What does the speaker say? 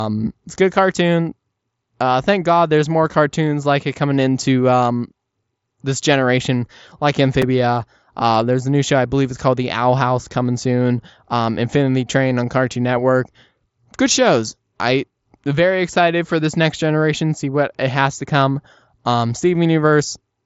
Um, it's a good cartoon. Uh, thank God there's more cartoons like it coming into um this generation, like Amphibia. Uh, there's a new show I believe it's called The Owl House coming soon. Um, Infinity Train on Cartoon Network. Good shows. I very excited for this next generation. See what it has to come. Um, Steven Universe,